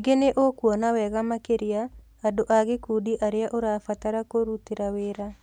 nĩ ũkuona wega makĩria andũ a gĩkundi arĩa ũrabatara kũrutĩra wĩra.